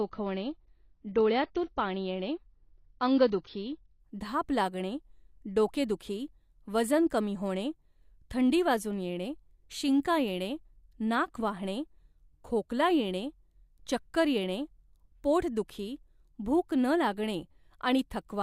खवखवणे, डोळ्यांतून पाणी येणे, अंगदुखी, धाप लागणे, डोकेदुखी, वजन कमी होणे, थंडी वाजून येणे, शिंका येणे, नाक वाहणे, खोकला येणे, चक्कर येणे, पोटदुखी, भूक न लागणे आणि थकवा